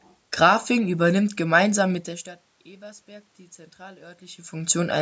Grafing übernimmt gemeinsam mit der Stadt Ebersberg die zentralörtliche Funktion